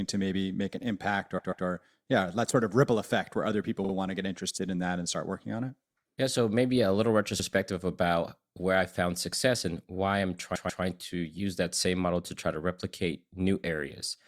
to maybe make an impact or yeah that sort of ripple effect where other people want to get interested in that and start working on it yeah so maybe a little retrospective about where i found success and why i'm trying to use that same model to try to replicate new areas